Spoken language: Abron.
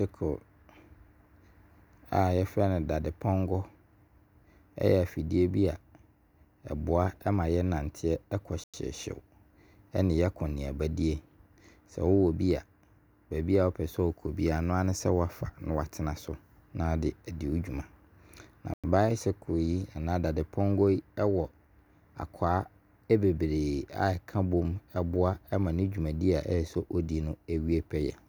Bicycle a yɛfrɛ no dadepɔnkɔ ɛyɛ afidie bi a ɛboa ɛma yɛnanteɛ ɛkɔ hyewhyew ɛne yɛakɔneaba die. Sɛ wowɔ bi a baabi a wopɛ sɛ wokɔ biara no noa ne sɛ wo afa na wɔatena so na wo de adi wo dwuma. Na bicycle yi anaa dadepɔnkɔ yi ɛwɔ akwaa ɛbebree ɛka bom ɛboa ma ne dwumadie a ɛsɛ sɛ ɔdi no wie pɛyɛ.